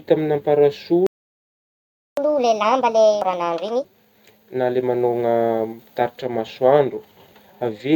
hita aminah parasolo lay lamba lay oran'andro igny na ilay manohagna taratry masoandro avy eo